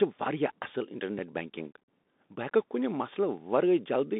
واریاہ اصل internet banking. بہٕ ہیکہٕ کُنہ مسلہٕ ورٲے جلدی